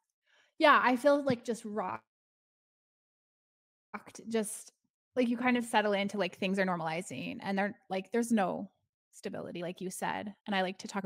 Yeah. I feel like just rocked, just like you kind of settle into like things are normalizing and they're like, there's no stability like you said and i like to talk